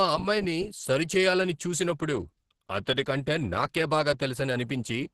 అమ్మాయిని సరిచేయాలని చూసినప్పుడు అతడి కంటే నాకే బాగా తెలుసని అనిపించి,